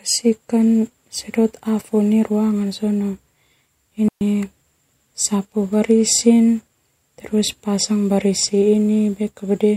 Sedot afu nai ruangan sapu barisi pasang barisi